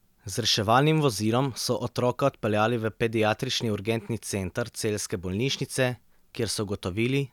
Z reševalnim vozilom so otroka odpeljali v pediatrični urgentni center celjske bolnišnice, kjer so ugotovili,